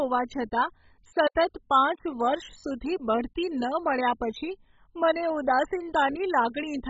હોવા છતાં સતત પાંચ વર્ષ સુધી બઢતી ન મળ્યા પછી મને ઉદાસીનતાની લાગણી